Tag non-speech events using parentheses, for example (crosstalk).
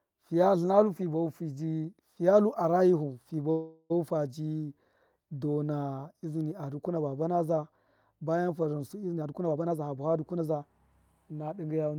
tlṫna lu (hesitation) fi bahu fiji dona izini a dukune bubanaza bayan ha dona su a dukuna za na dṫga ya